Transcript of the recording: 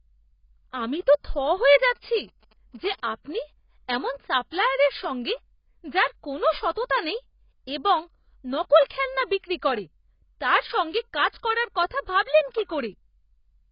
আমি তো থ হয়ে যাচ্ছি যে আপনি এমন সাপ্লায়ারের সঙ্গে, যার কোনও সততা নেই এবং নকল খেলনা বিক্রি করে, তার সঙ্গে কাজ করার কথা ভাবলেন কী করে!